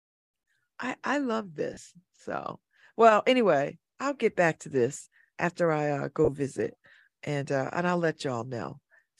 I, I love this. So, well, anyway, I'll get back to this after I uh, go visit and uh, and I'll let y'all know.